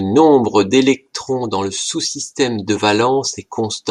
nombre d'électrons dans le sous-système de valence est constante